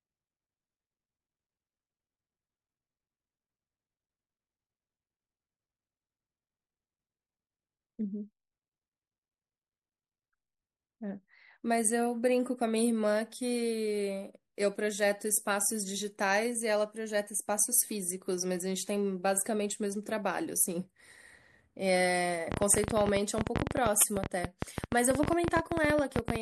uhum, É. Mas eu brinco com a minha irmã que eu projeto espaços digitais e ela projeta espaços físicos, mas a gente tem basicamente o mesmo trabalho, assim. É, conceitualmente é um pouco próximo até. Mas eu vou comentar com ela que eu